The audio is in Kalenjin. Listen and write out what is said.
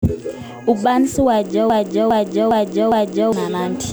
Upanzi wa chai na Nandi